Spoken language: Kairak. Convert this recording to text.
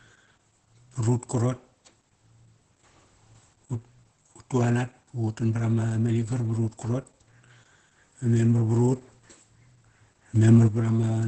varut karot, ut, utu alat ba u tan barama ma ligar varut karot. Va memar varut. Memar varama